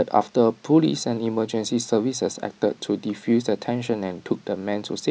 after Police and emergency services acted to defuse the tension and took the man to